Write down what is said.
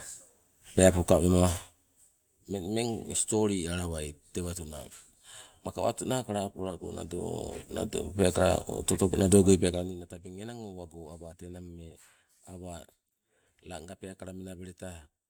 peepoka wema umeng stoli alawai tewato naa. Maka awato naa, kalapalaggo nado peekala oto oto koi nii nado goi peekala ningna tabeng awa tee owago tee nammee langa peekala menabeleta